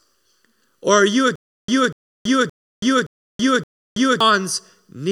or are you responds,